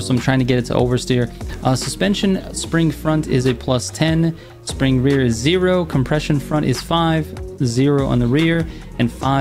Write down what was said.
so I'm trying to get it to oversteer. Uh, suspension spring front is a plus 10. Spring rear is zero. Compression front is five, zero on the rear and five